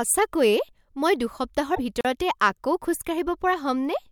সঁচাকৈয়ে মই দুসপ্তাহৰ ভিতৰতে আকৌ খোজ কাঢ়িব পৰা হ'মনে?